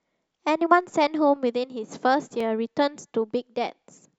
anyone sent home within his first year returns to big debts